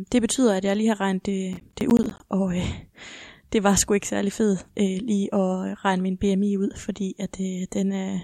det betyder, at jeg lige har regnet det, det ud, og øh, det var sgu ikke særlig fedt øh, lige at regne min BMI ud, fordi at øh, den, er,